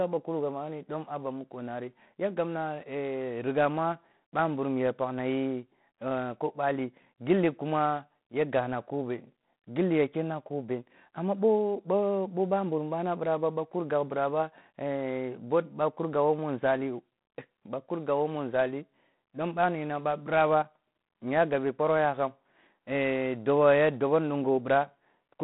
ba kur gagh ɓani dom a ba muko nari ya gabna ligha ma ɓamburum ya paghnayi ko ɓali, gilli kuma ya gana ko be, gilli ya kenna a ko be, amma bo bo bamburum mini ɓiraba, ɓa kur gagh ɓira ba eh bok ɓa kur gagh wo mun nȝali, ahg… ɓa kur gagh wo mun nȝali ɗom ɓani ɓo a bira ba, nya gabe poroh yakam, eh dobo ye dobo nungu ɓira